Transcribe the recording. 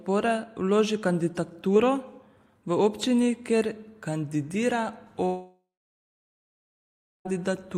podpore, vloži kandidaturo v občini, kjer kandidira, kandidaturo.